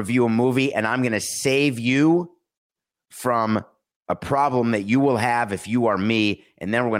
review a movie and I'm going to save you from a problem that you will have if you are me. And then we're going